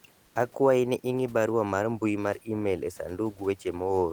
akwayi ni ing'i barua mar mbui mar email e sandug weche moor